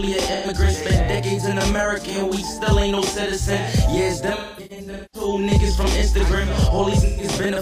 of immigrants. Spent decades in America and we still ain't no citizen. Yeah, it's them again, them two niggas from Instagram. All these niggas been a